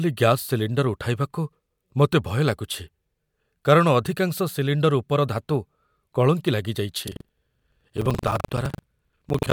gas cylinder ଉଠାଇବାକୁ ମୋତେ ଭୟ ଲାଗୁଛି, କାରଣ ଅଧିକାଂଶ ସିଲିଣ୍ଡର ଉପର ଧାତୁ କଳଙ୍କି ଲାଗିଯାଇଛି ଏବଂ ତା' ଦ୍ଵାରା ମୁଁ